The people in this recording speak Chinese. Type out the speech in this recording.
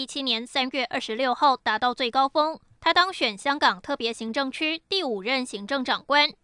一七年三月二十六号达到最高峰，他当选香港特别行政区第五任行政长官，